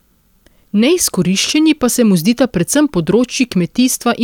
Neizkoriščeni pa se mu zdita predvsem področji kmetijstva